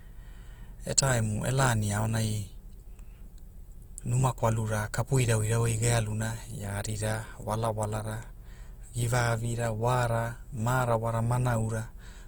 e taemu- e lani aonai, numa kwalura, kapu irau irau aige aluna, ia arira, walawalara, givaavira, waara ma arawara ma naura